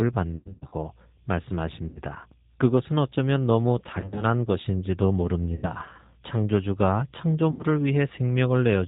받는다고 말씀하십니다. 그것은 어쩌면 너무 당연한 것인지도 모릅니다. 창조주가 창조물을 위해 생명을